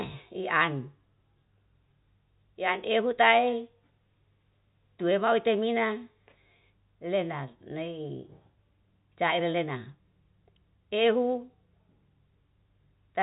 ian ehu tae tuema wetimina lenar nai saire lenar. Ehu